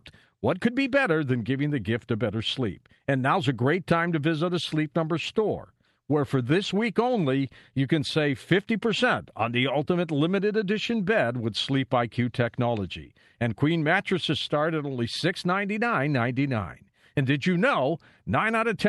what could be better than giving the gift a better sleep? And now's a great time to visit a Sleep Number store, where for this week only, you can save 50% on the ultimate limited edition bed with Sleep IQ technology. And queen mattresses start at only $699.99. And did you know 9 out of 10